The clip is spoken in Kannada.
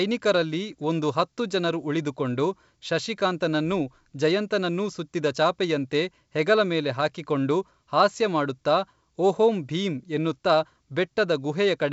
ಸೈನಿಕರಲ್ಲಿ ಒಂದು ಹತ್ತು ಜನರು ಉಳಿದುಕೊಂಡು ಶಶಿಕಾಂತನನ್ನೂ ಜಯಂತನನ್ನೂ ಸುತ್ತಿದ ಚಾಪೆಯಂತೆ ಹೆಗಲ ಮೇಲೆ ಹಾಕಿಕೊಂಡು ಹಾಸ್ಯ ಮಾಡುತ್ತಾ ಒಹೋಂ ಭೀಮ್ ಎನ್ನುತ್ತಾ ಬೆಟ್ಟದ ಗುಹೆಯ